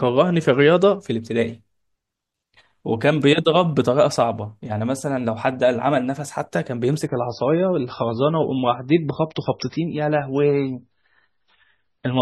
مكرهني في الرياضة في الابتدائي وكان بيضرب بطريقة صعبة يعني مثلا لو حد قال عمل نفس حتى كان بيمسك العصاية والخرزانة ويقوم راح ديب بخبطه خبطتين يا لهوي